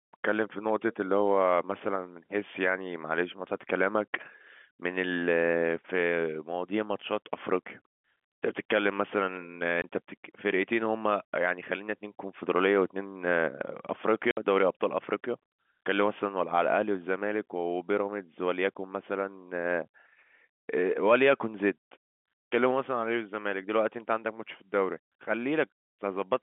اتكلم في نقطة اللي هو مثلا من حيث يعني معلش مقطعة كلامك من ال في مواضيع ماتشات أفريقيا انت بتتكلم مثلا ان انت بتك... فرقتين هما يعني خلينا اتنين كونفدرالية واتنين آه، افريقيا دوري ابطال افريقيا كان مثلا ولا على الاهلي والزمالك وبيراميدز وليكن مثلا آه، آه، وليكن زد كلموا مثلا على الاهلي والزمالك دلوقتي انت عندك ماتش في الدوري خلي لك هظبط